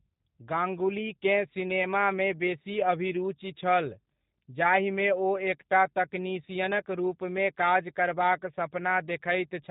गाङ्गुलीकेँ सिनेमामे बेसी अभिरूचि छल, जाहिमे ओ एकटा तकनीशियनक रूपमे काज करबाक सपना देखैत